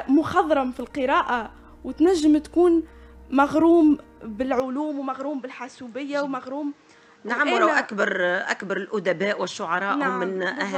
مخضرم في القراءه وتنجم تكون مغروم بالعلوم ومغروم بالحاسوبيه ومغروم نعم ولو اكبر اكبر الادباء والشعراء نعم من اهل